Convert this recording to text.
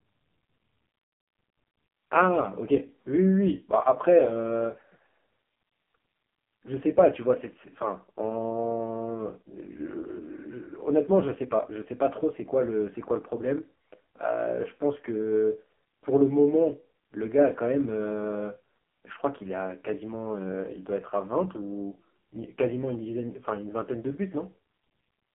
Ah, ok. Oui, oui, oui. Bah après. euh, Je sais pas, tu vois, c'est, c'est- enfin, en- je- je- je- honnêtement, je sais pas, je sais pas trop c'est quoi le, c'est quoi le problème. Euh, je pense que pour le moment, le gars a quand même, euh, je crois qu'il a quasiment, euh, il doit être à vingt ou une- quasiment une dizaine, enfin une vingtaine de buts, non?